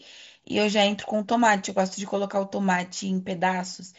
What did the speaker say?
e eu já entro com o tomate. Eu gosto de colocar o tomate em pedaços.